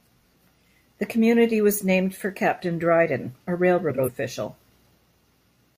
The community was named for Captain Dryden, a railroad official.